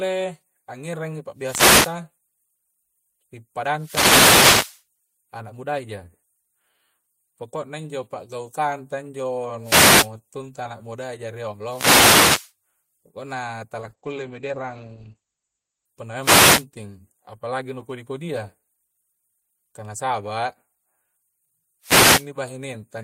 pole angngerangki pa'biasata i padattangji anak muda ya poko'na injo pagaukang ta njo nu wantutta anak mudaya riolo punna tala kulle mi errang' punna maeng maki buntting palagi nu anu kodi-kodi ya, karna saba' inni bahineta